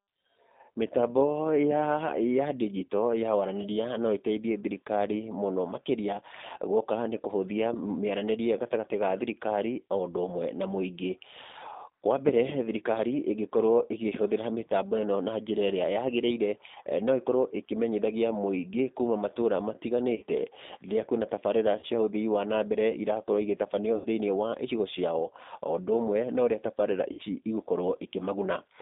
Mĩtambo ya ndinjito ya waranĩria no ĩteithie thirikari mũno makĩrĩa gwoka ni kũhũthia mĩaranĩrie gatagatĩ ka thirikari o ũndũ ũmwe na mũingĩ. Kwa mbere, thirikari ĩngĩkorwo ĩkĩhũthĩra mĩtambo ĩno na njĩra ĩrĩa yagĩrĩire, no ĩkorwo ĩkĩmenyithagia mũingĩ kuma matũra matiganĩte rĩrĩa kwĩna tabarĩra cia uthii wa na mbere irakorwo igĩtabanio thĩ-inĩ wa icigo ciao, o ũndũ ũmwe na ũrĩa tabarĩra ici igũkorwo ikĩmaguna.